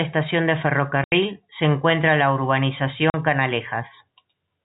estación de ferrocarril se encuentra la urbanización Canalejas.